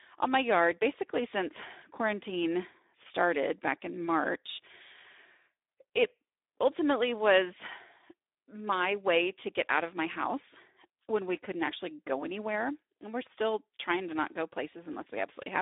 on my yard basically since quarantine started back in March. It ultimately was my way to get out of my house when we couldn't actually go anywhere. And we're still trying to not go places unless we absolutely have